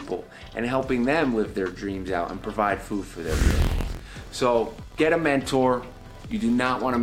and helping them live their dreams out and provide food for their families. So get a mentor, you do not wanna